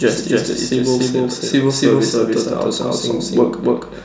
suggests is the civil civil service started outsourcing work and